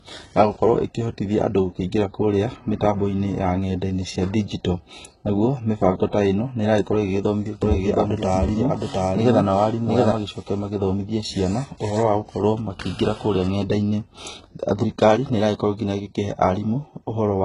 ya gũkorwo ĩkĩhotithia andũ gũkĩingira kũrĩa mĩtambo-inĩ ya nenda-inĩ cia digital. Naguo mĩbango ta ĩno nĩĩrakorwo igĩbundithio andũ ta arimũ, negetha nao aya magĩcoke magĩthomithie ciana ũhoro wa gũkorũo makĩingĩra kũrĩa nenda-inĩ. Thirikari nĩ ĩrakorwo ginya ĩkĩhee arimũ ũhoro